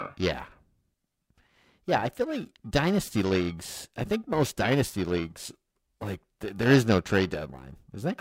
here. Yeah, yeah, I feel like dynasty leagues. I think most dynasty leagues like th- there is no trade deadline. Is that